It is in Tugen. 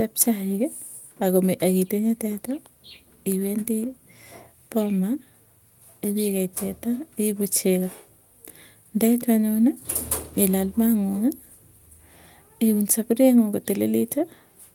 chaiki, akomi akitinye teta iwendi poma ipikei teta iipu chego, yeitu antuni ilal maang'ung, iuan sapuriengung kotililiti,